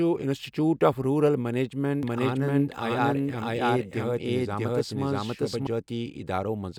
انسٹی ٹیوٗٹ of rural management Anand I R M A دِیہٲتی نِظامتس منز شعبہٕ جٲتی ادارو منزٕ